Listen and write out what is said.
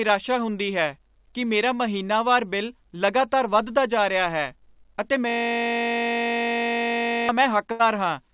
ਨਿਰਾਸ਼ਾ ਹੁੰਦੀ ਹੈ ਕਿ ਮੇਰਾ ਮਹੀਨਾਵਾਰ ਬਿੱਲ ਲਗਾਤਾਰ ਵਧਦਾ ਜਾ ਰਿਹਾ ਹੈ, ਅਤੇ ਮੈਨੂੰ ਮੈਂ ਹੱਕਦਾਰ ਹਾਂ।